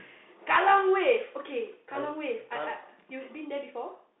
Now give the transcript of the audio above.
Kallang Wave okay Kallang Wave I I you've been before